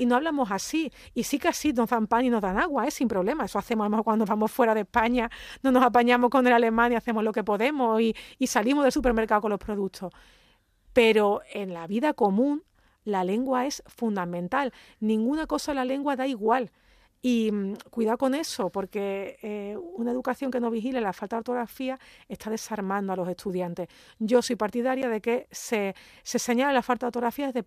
y no hablamos así. Y sí que así nos dan pan y nos dan agua, es ¿eh? sin problema. Eso hacemos cuando vamos fuera de España, no nos apañamos con el alemán y hacemos lo que podemos y, y salimos del supermercado con los productos. Pero en la vida común la lengua es fundamental. Ninguna cosa en la lengua da igual. Y mm, cuidado con eso, porque eh, una educación que no vigile la falta de ortografía está desarmando a los estudiantes. Yo soy partidaria de que se, se señale la falta de ortografía desde